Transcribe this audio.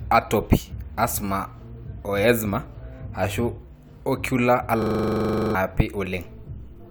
atopy(asthma o eczema )ashu ocular napii oleng.